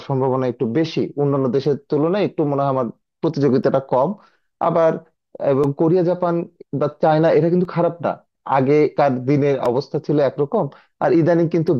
সম্ভাবনা একটু বেশি অন্যান্য দেশের তুলনায় একটু মনে হয় আমার প্রতিযোগিতাটা কম আবার এবং কোরিয়া জাপান বা চায়না এটা কিন্তু খারাপ না আগেকার দিনের অবস্থা ছিল একরকম আর ইদানিং কিন্তু